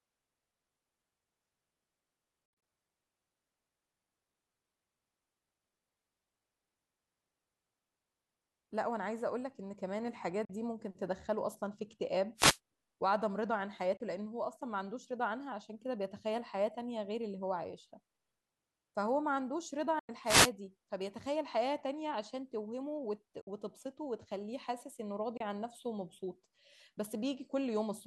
لا وانا عايزه اقول لك ان كمان الحاجات دي ممكن تدخله اصلا في اكتئاب وعدم رضا عن حياته لان هو اصلا ما عندوش رضا عنها عشان كده بيتخيل حياه تانية غير اللي هو عايشها فهو ما عندوش رضا الحياة دي فبيتخيل حياة تانية عشان توهمه وت... وتبسطه وتخليه حاسس انه راضي عن نفسه ومبسوط بس بيجي كل يوم الصبح